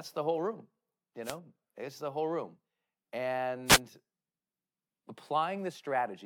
that's the whole room, you know? It's the whole room. And applying the strategies